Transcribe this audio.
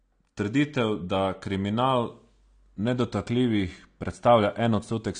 Trditev, da kriminal nedotakljivih predstavlja en odstotek